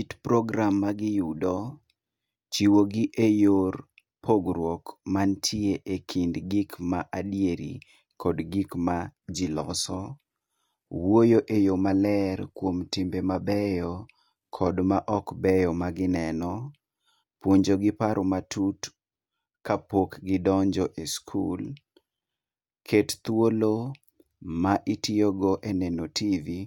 kit program ma giyudo, chiwogi eyor pogruok man tie ekind gik ma adieri kod gik ma ji loso, wuoyo eyo maler kuom timbe mabeyo kod maok beyo magineno. Puonjogi paro matut kapok gidonjo e skul. Ket thuolo ma itiyogo e neno tv